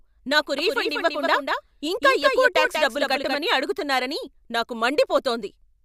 నాకు రిఫండ్ ఇవ్వకుండా ఇంకా ఎక్కువ టాక్స్ డబ్బులు కట్టమని అడుగుతున్నారని నాకు మండిపోతోంది.